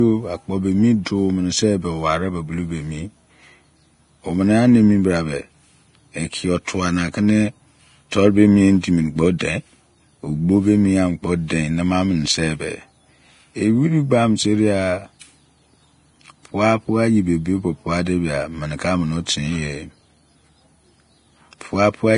o akpo bemi duminise owari be bu abeni omene aniemi brabe ekiyor tua nakene toru bemi endi mene kpo deinimi ogbobemi yai mene kpo dein nama menesebe ewiri gbama seria mua pua eyi ebe bo pua debia meneke ame ne otinye pua pua